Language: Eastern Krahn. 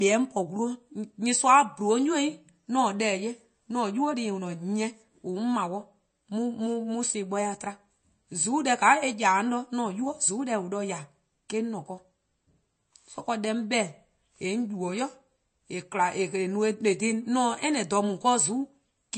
:boeh: 'on po glu, :mor nyorsoa :dle 'on ybei', :mor 'on :taa deh 'ye, 'an 'nynuu: :deh :en :ne-a nyieh :on 'on 'ble-a 'on 'ye-uh son+ gbor-dih tba. :zuku' deh :ka eh :ya-dih-a 'on de 'an-a'a: 'nynuu: :zuku' deh :ne-uh de :ya-dih: eh-: 'on :ne 'ken. So deh 'on 'beh-dih-a :eh 'on yubo-a :eh no-eh 'de 'on se-a 'anyne: dha mu 'de :zuku'-'